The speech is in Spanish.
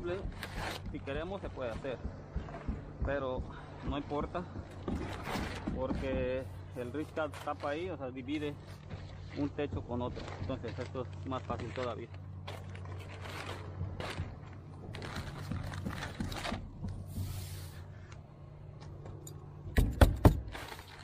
si queremos se puede hacer, pero no importa porque el RISCAD tapa ahí, o sea, divide un techo con otro. Entonces esto es más fácil todavía.